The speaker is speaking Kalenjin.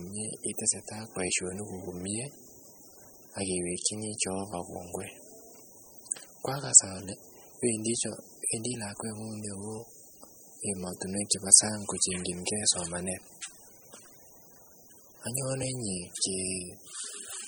itesetai en boisionikuk komie ak kewekjini Jehovah kongoi kwages ole weindi lakwenguk neoo emotinwek chebo sang kochenjingei somanet anyone ketoretigei